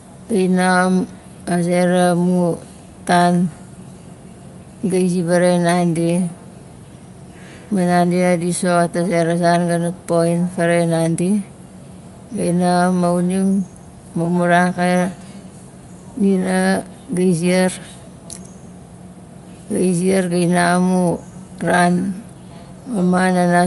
gai naxam a zera mu tan gai zi vaaraxain nandi ma nandi zait di soxot a zera zan ga nat poxin faravirain nandi gai naxam ma xuning ma mu ran akari nia nanga gai ziar gai ziar gai haxam mu ran mama, nana